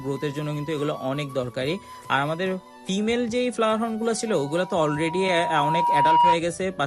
গ্রোথের জন্য কিন্তু এগুলো অনেক দরকারি আর আমাদের ফিমেল যেই ফ্লাওয়ার হর্নগুলো ছিল ওগুলো তো অলরেডি অনেক অ্যাডাল্ট হয়ে গেছে